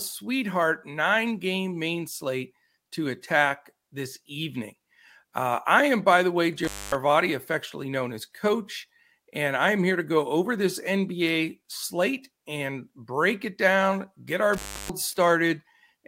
sweetheart nine game main slate to attack this evening. Uh, I am, by the way, Joe Sarvati, affectionately known as Coach, and I am here to go over this NBA slate and break it down, get our started